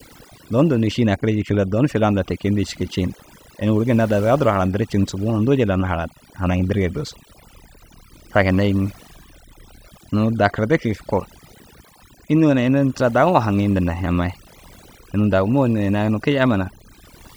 doon hunduu unnu šîi nakirii jikii ni « doon filan ŋa » te kee ndii cikii ciin ini guru ginna dazaga duro harandir ciin subou hunduu jillan nu hara harandirigire digisu. Ta ginna înni? Nuŋu dakirde kege koo « înni yoo na ini in tira daŋoo haŋii » ndinai ammai. Ini dagimmoo unnu ini ai kiyama na